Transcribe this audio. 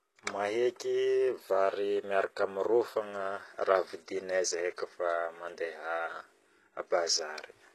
Maheky vary miaraka ami rô figna raha vidinay zahay kofa mandeha a bazare